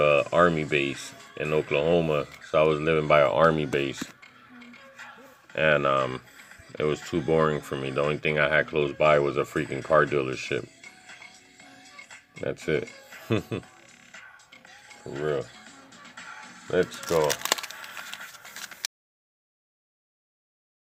a army base in Oklahoma. So I was living by an army base, and um, it was too boring for me. The only thing I had close by was a freaking car dealership. That's it. for real. Let's go.